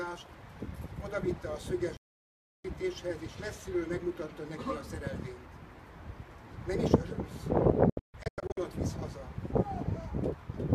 odavitte a szöges kerítéshez, és messziről megmutatta neki a szerelvényt. Nem is